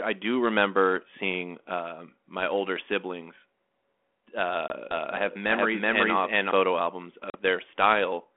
I do remember seeing um, my older siblings. Uh, I have memories and op- photo albums of their style